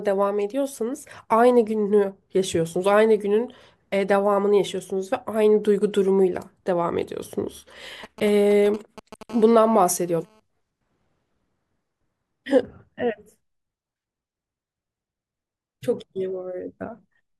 devam ediyorsanız aynı günü yaşıyorsunuz. Aynı günün e, devamını yaşıyorsunuz ve aynı duygu durumuyla devam ediyorsunuz. E, bundan bahsediyordum. Evet, çok iyi bu arada.